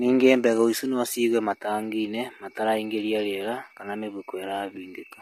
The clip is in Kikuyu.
Ningĩ mbegũ icio no cigwo matangiinĩ mataraingĩria riera kana mĩhuko ĩrahingĩka.